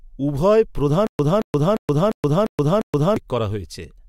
উভয় প্রধান উল্লেখ করা হয়েছে।